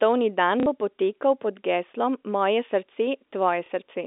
svetovni dan bo potekal pod geslom Moje srce, tvoje srce.